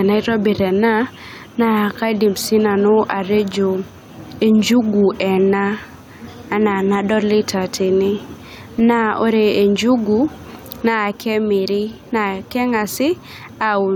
tenaitobir ena naa kaidim sinanu atejo, enjugu ena enaa enadolita tene. Naa ore enjigu naa kemiri naa kangasi aaun